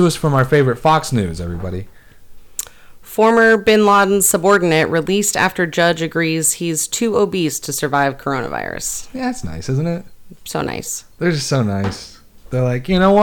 us from our favorite Fox News. Everybody. Former Bin Laden subordinate released after judge agrees he's too obese to survive coronavirus. Yeah, that's nice, isn't it? So nice. They're just so nice. They're like, you know